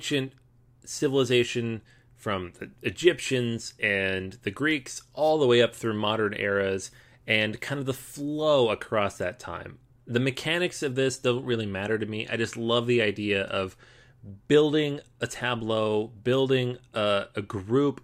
ancient civilization from the Egyptians and the Greeks all the way up through modern eras and kind of the flow across that time. The mechanics of this don't really matter to me. I just love the idea of building a tableau, building a, a group